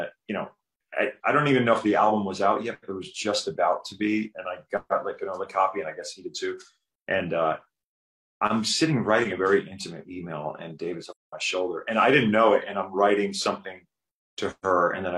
that you know. I, I don't even know if the album was out yet, but it was just about to be. And I got like another copy, and I guess he did too. And uh, I'm sitting writing a very intimate email, and David's my shoulder, and I didn't know it. And I'm writing something to her, and then